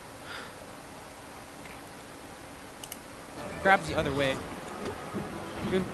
Grab the other way.